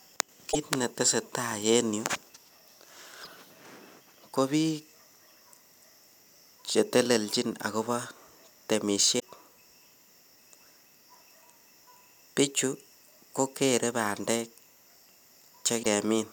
Kiit netesetai en yuu ko biik chetelelchin akobo temishet, bichu ko keree bandek chekikemin